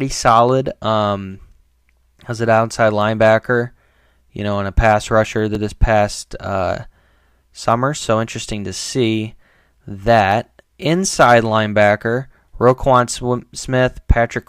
solid um, as an outside linebacker, you know, and a pass rusher this past uh, summer. So interesting to see that inside linebacker Roquan Smith, Patrick